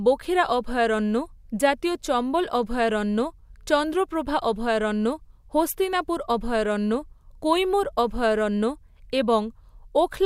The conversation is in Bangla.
বখিরা অভয়ারণ্য, জাতীয় চম্বল অভয়ারণ্য, চন্দ্রপ্রভা অভয়ারণ্য, হস্তিনাপুর অভয়ারণ্য, কৈমুর অভয়ারণ্য এবং ওখলা